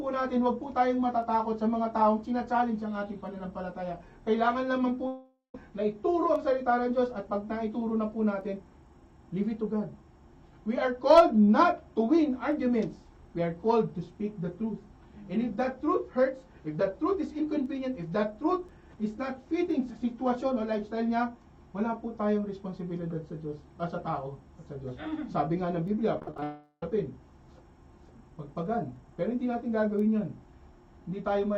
po natin, huwag po tayong matatakot sa mga taong sinachallenge ang ating pananampalataya. Kailangan lamang po na ituro ang salita ng Diyos at pag naituro na po natin, leave it to God. We are called not to win arguments. We are called to speak the truth. And if that truth hurts, if that truth is inconvenient, if that truth is not fitting sa sitwasyon o lifestyle niya, wala po tayong responsibilidad sa Diyos, ah, sa tao at sa Diyos. Sabi nga ng Biblia, pag tanggapin, pagpagan. Pero hindi natin gagawin yon. Hindi tayo